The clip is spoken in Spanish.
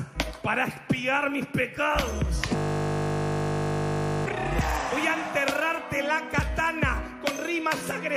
para expiar mis pecados. Voy a enterrarte la katana con rimas